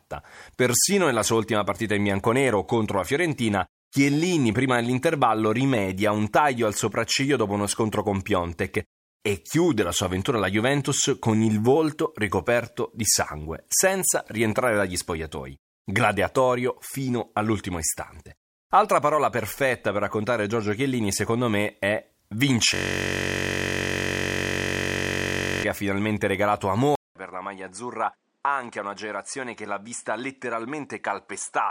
fatta. Persino nella sua ultima partita in bianconero contro la Fiorentina, Chiellini prima dell'intervallo rimedia un taglio al sopracciglio dopo uno scontro con Piontek e chiude la sua avventura alla Juventus con il volto ricoperto di sangue, senza rientrare dagli spogliatoi. Gladiatorio fino all'ultimo istante. Altra parola perfetta per raccontare Giorgio Chiellini, secondo me, è vincente. che ha finalmente regalato amore per la maglia azzurra, anche a una generazione che l'ha vista letteralmente calpestata